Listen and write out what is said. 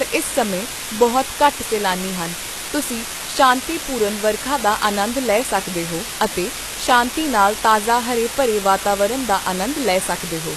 ਇਸ ਸਮੇਂ ਬਹੁਤ ਘੱਟ ਸੈਲਾਨੀ ਹਨ, ਤੁਸੀਂ ਸ਼ਾਂਤੀਪੂਰਨ ਵਰਖਾ ਦਾ ਆਨੰਦ ਲੈ ਸਕਦੇ ਹੋ ਅਤੇ ਸ਼ਾਂਤੀ ਨਾਲ ਤਾਜ਼ਾ ਹਰੇ ਭਰੇ ਵਾਤਾਵਰਣ ਦਾ ਆਨੰਦ ਲੈ ਸਕਦੇ ਹੋ।